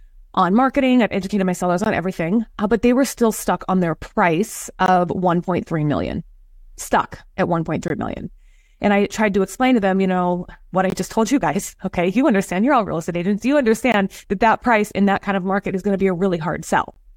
on marketing. I've educated my sellers on everything, uh, but they were still stuck on their price of 1.3 million, stuck at 1.3 million. And I tried to explain to them, you know, what I just told you guys. Okay, you understand. You're all real estate agents. You understand that that price in that kind of market is going to be a really hard sell.